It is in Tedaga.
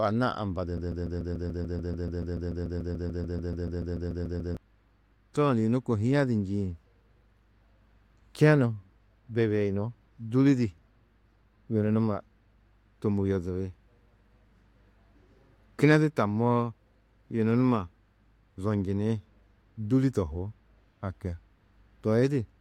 anna ambadundú. tooni yunu kohiadu njîĩ čenu bibiyunú, dûli di yunu numa tômuyodiri. Kinedu tamoo, yunu numa zonjini, dûli tohú, haki toi di